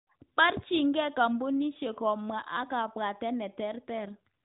Borchinge kompunishek kobwa ak kabwatet neterter.